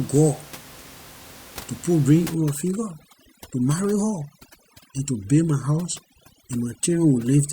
god to put ring on her finger to marry her and to build my house and my children will live